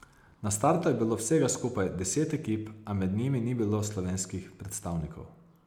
Na startu je bilo vsega skupaj deset ekip, a med njimi ni bilo slovenskih predstavnikov.